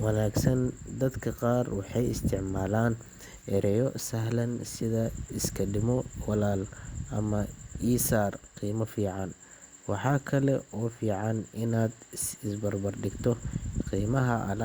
wanaagsan. Dadka qaar waxay isticmaalaan ereyo sahlan sida “iska dhimo walaal” ama “ii saar qiimo fiican”. Waxaa kale oo fiican inaad is barbar dhigto qiimaha